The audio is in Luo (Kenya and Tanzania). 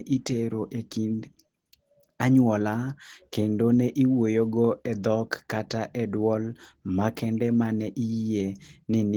itero ekind anyuola kendo ne iwuoyogo edhok kata kata eduol makende ma ne iyie ni